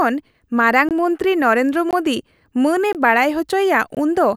ᱢᱟᱨᱟᱝ ᱢᱚᱱᱛᱨᱤ ᱱᱚᱨᱮᱱᱫᱨᱚ ᱢᱳᱫᱤ ᱢᱟᱹᱱᱮ ᱵᱟᱲᱟᱭ ᱦᱚᱪᱚᱭᱮᱭᱟ ᱩᱱᱫᱚ